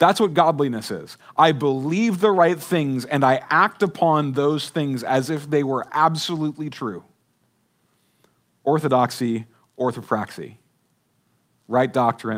That's what godliness is. I believe the right things and I act upon those things as if they were absolutely true. Orthodoxy, orthopraxy. Right doctrine,